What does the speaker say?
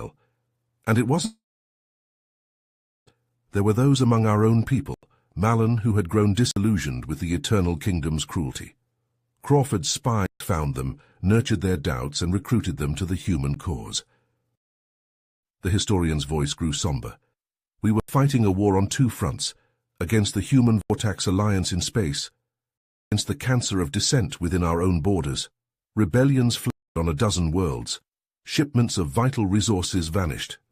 And it wasn't There were those among our own people, Malon who had grown disillusioned with the Eternal Kingdom's cruelty. Crawford's spies found them, nurtured their doubts, and recruited them to the human cause. The historian's voice grew somber. We were fighting a war on two fronts, against the human Vortax alliance in space against the cancer of dissent within our own borders. Rebellions flared on a dozen worlds. Shipments of vital resources vanished,